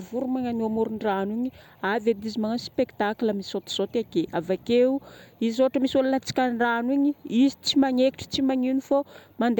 mivôrivory magnaniô amorondrano igny.avy edy izy magnano spectacle misôtisôty akeo. Avakeo izy ôhatra misy olo latsaka andrano igny, izy tsy magnekitry, tsy magnino fô mandeha